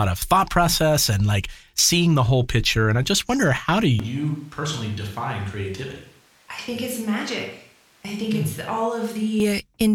of thought process and like seeing the whole picture. And I just wonder how do you personally define creativity? I think it's magic. I think hmm. it's all of the